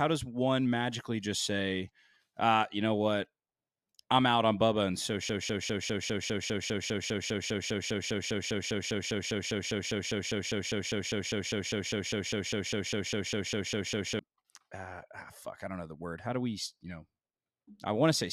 does one magically just say, uh, you know what? I'm out on Bubba and so should uh, ah, fuck, I don't know the word. How do we, you know, I want to say